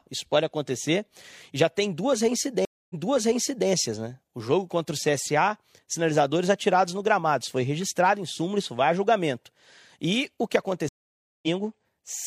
isso pode acontecer, e já tem duas reincidências, né, o jogo contra o CSA, sinalizadores atirados no gramado, isso foi registrado em súmula, isso vai a julgamento. E o que aconteceu domingo